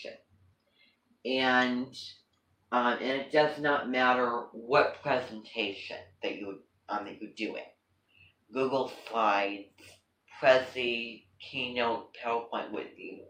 And um, and it does not matter what presentation that you um, that you do it. Google Slides, Prezi, Keynote, PowerPoint,